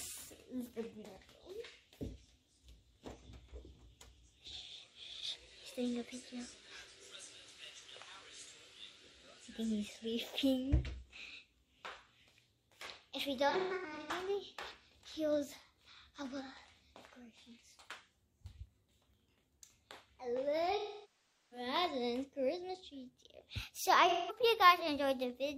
This is the miracle. Staying a picture he's sleeping. If you don't mind, here's our decorations. Look presents, Christmas tree, dear. So I you guys enjoyed the